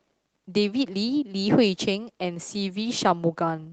David Lim Li Hui Cheng and Se Ve Shanmugam